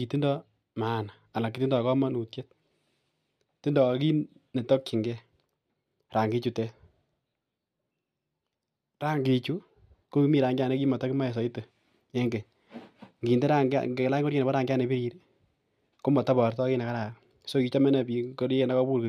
chikitindo maana anan kokamanut akotindoi git netakingei rangik chutet ,rangik Chu kokimii rangiat bekimatakimae saiti en keny ngelach ingoriet Nebo rangiat nebitirr komatabarto kit nekararan so kichome inei bik ingoriet nekabur